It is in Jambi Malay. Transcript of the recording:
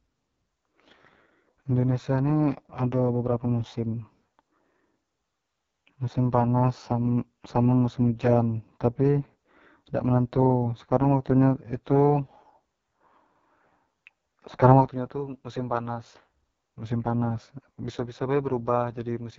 Indonesia ni ado beberapo musim musim panas sa- samo musim hujan, tapi dak menentu sekarang waktu nyo itu sekarang waktu nyo tu musim panas, musim panas biso biso be berubah jadi